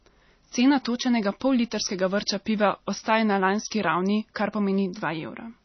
Cena točenega pollitrskega vrča piva ostaja na lanski ravni, kar pomeni dva evra.